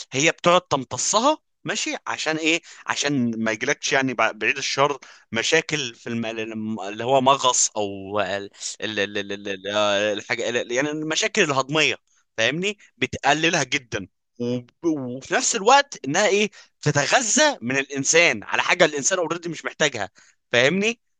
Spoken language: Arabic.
هي بتقعد تمتصها ماشي عشان ايه عشان ما يجيلكش يعني بع- بعيد الشر مشاكل في الم... اللي هو مغص او الحاجة يعني المشاكل الهضمية فاهمني بتقللها جدا وب- وفي نفس الوقت انها ايه تتغذى من الانسان على حاجة الانسان اوريدي مش محتاجها فاهمني